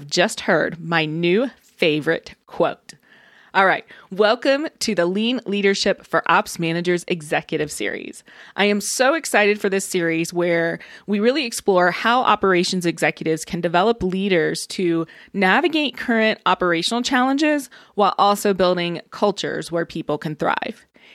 just heard my new favorite quote. All right, welcome to the Lean Leadership for Ops Managers Executive Series. I am so excited for this series where we really explore how operations executives can develop leaders to navigate current operational challenges while also building cultures where people can thrive.